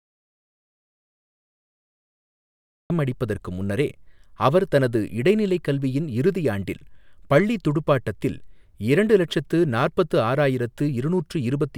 சதம் அடிப்பதற்கு முன்னரே, அவர் தனது இடைநிலைக் கல்வியின் இறுதி ஆண்டில் பள்ளி துடுப்பாட்டத்தில் இரண்டு லட்சத்து நாற்பத்து ஆறாயிரத்து இருநூற்று இருபத்து